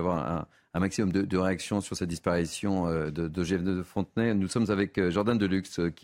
d'avoir un, un maximum de, réactions sur cette disparition euh, de, de de Fontenay. Nous sommes avec euh, Jordan Deluxe, euh, qui